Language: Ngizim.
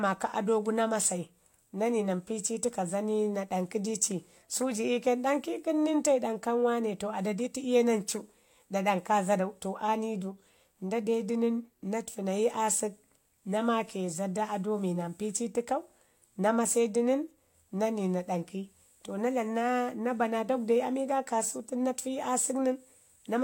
maaki ado gu na masai na ni na mpi du ii təka zani na ɗanki dii ci. Su ji ikan, ɗanki kəm nən tai? ɗanka nən wane, to ada di tu iyu ke nancu nda danka zadau. To ani du, nda de du nən na təfi na yi aasək na masai ado mi na mpi ci ii təkau, na mase du nən na ni na ɗauki. To na dlamna na ba naa dagwda ii ami ga kaasu tən na təfi kun aasɗk nən na